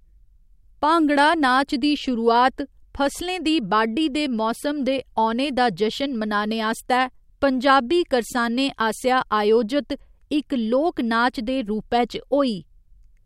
भांगड़ा नाच दी शुरुआत फसलें दी बाड्ढी दे मौसम दे औने दा जशन मनाने आस्तै पंजाबी करसानें आसेआ अयोजत इक लोक नाच दे रूपै च होई।